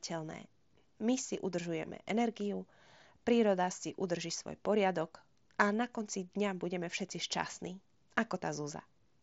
udržateľné. My si udržujeme energiu, príroda si udrží svoj poriadok a na konci dňa budeme všetci šťastní, ako tá Zúza.